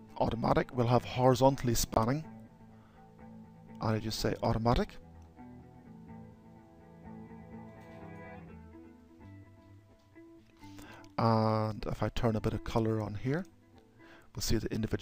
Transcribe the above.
automatic, we'll have horizontally spanning. And I just say automatic. And if I turn a bit of color on here, We'll see the individual